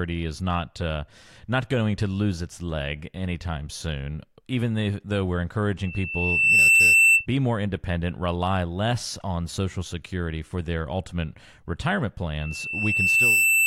is not, uh, not going to lose its leg anytime soon. Even though we're encouraging people, you know, to be more independent, rely less on Social Security for their ultimate retirement plans, we can still